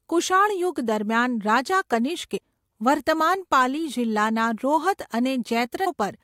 કુષાણ યુગ દરમિયાન રાજા કનિષ્કે વર્તમાન પાલી જિલ્લાના રોહત અને જૈતરન પર